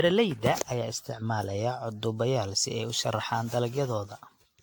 Beeralayda ayaa isticmaalaya cod duubayaal si ay u sharaxaan dalagyadooda.